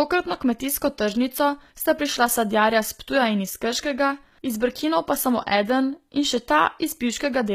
tokratno Kmetijsko tržnico sta prišla sadjarja s Ptuja in iz Krškega, iz Brkinov pa samo eden, in še ta iz pivškega